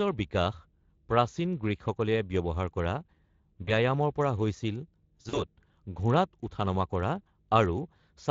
বিকাশ প্ৰাচীন গ্ৰীকসকলে ব্যৱহাৰ কৰা ব্যায়ামৰ পৰা হৈছিল য'ত ঘোঁৰাত উঠা-নমা কৰা আৰু